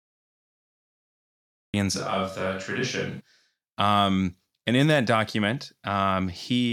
guardians of the tradition. Um, and in that document, um, he